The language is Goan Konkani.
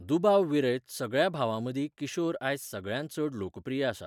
दुबावविरयत, सगळ्या भावांमदीं किशोर आयज सगळ्यांत चड लोकप्रिय आसा.